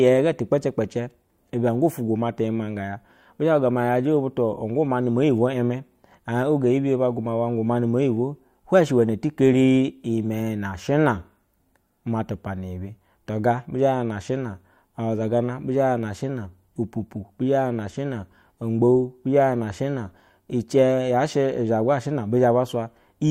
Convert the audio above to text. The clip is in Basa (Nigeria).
get ti kpece kpe ce ibe ugu fogwo matu ima fungo matu yima ya bi zhe huga ma yaje butu ugu mane mi yibol me ehie oge yibi yeba gwana ugu mane moyibo hwe she uwe eti keri iyimiye ya ashina, matu pana yene ti ga bizaya na ashina amazagana biza yan na ashina pupu biza yana ashina agbawu biza yana ashina ice.